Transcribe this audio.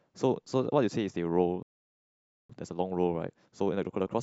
so so what you say is they roll there's a long roll right so end the chocolate cross